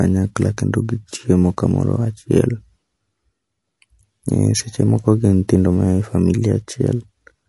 kanyakla kendo gichiemo kamoro achiel. Seche moko gin nyithindo ma a e family achiel,